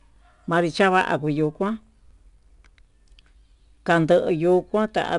manri changua ayuu kuan kando tuu ñuu kutati